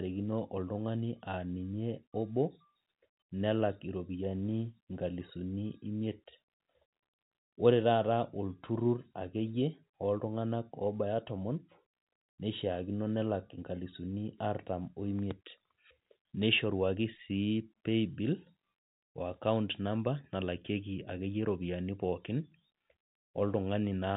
nanarikno oltungani aa ninye obo nelaki iropiyiani inkalisuni imiet ore taata olturur akeyie oltunganak obaya tomon niahaakino nelek nkalisuni artan oimiet nishoruaki si paybill o account number nalakieki ropiyani pooki oltungani